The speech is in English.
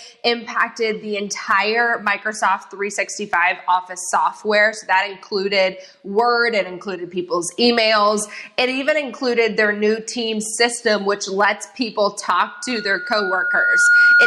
impacted the entire Microsoft 365 Office software. So that included Word, it included people's emails, it even included their new team system, which lets people talk to their coworkers. It